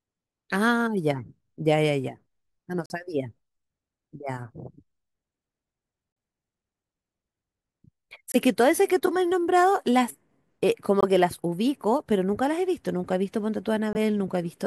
Ah, ya, ya, ya, ya. No, no sabía. Ya. Sí, que todas esas que tú me has nombrado, las eh, como que las ubico, pero nunca las he visto. Nunca he visto Ponte tú Anabel, nunca he visto